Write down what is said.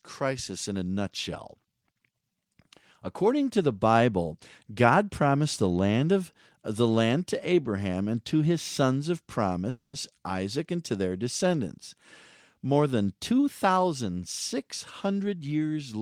crisis in a nutshell. According to the Bible, God promised the land of the land to Abraham and to his sons of promise, Isaac, and to their descendants more than 2,600 years